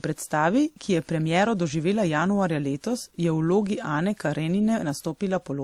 predstavi, ki je premiero doživela januarja letos, je v vlogi Ane Karenine nastopila